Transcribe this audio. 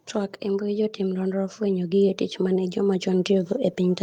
twak embui jotim nonro ofwenyo gige tich mane joma chon tiyogo e piny Tanzania